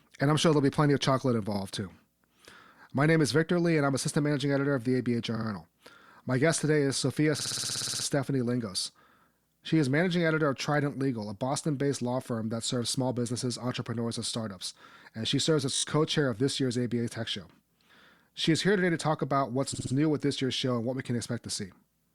And I'm sure there'll be plenty of chocolate involved too. My name is Victor Lee, and I'm assistant managing editor of the ABA Journal. My guest today is Sophia Stephanie Lingos. She is managing editor of Trident Legal, a Boston based law firm that serves small businesses, entrepreneurs, and startups. And she serves as co chair of this year's ABA Tech Show. She is here today to talk about what's new with this year's show and what we can expect to see.